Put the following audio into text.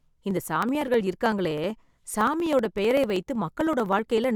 இந்த சாமியார்கள் இருக்காங்களே சாமியோட பெயரை வைத்து மக்களோட வாழ்க்கையில